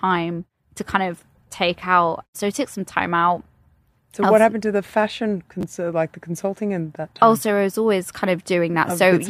time to kind of take out. So I took some time out. So what happened to the fashion, like the consulting and that? Time? Also, I was always kind of doing that. Oh, so